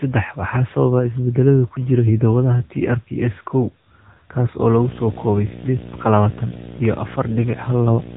seddax waxaa sababa isbeddellada ku jira hidda-wadaha TRPS koow kaas oo lagu soo koobay sideed qlawatan iyo afaar dhibic hal lawo.